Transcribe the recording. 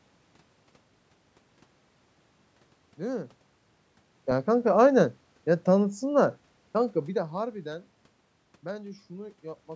değil mi? Ya kanka aynen. Ya tanıtsınlar. Kanka bir de harbiden Bence şunu yapmak